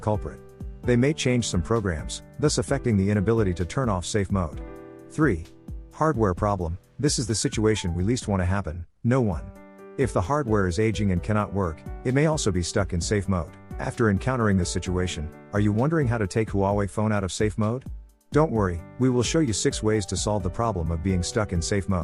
culprit. They may change some programs, thus affecting the inability to turn off safe mode. 3. Hardware problem this is the situation we least want to happen, no one. If the hardware is aging and cannot work, it may also be stuck in safe mode. After encountering this situation, are you wondering how to take Huawei phone out of safe mode? Don't worry, we will show you 6 ways to solve the problem of being stuck in safe mode.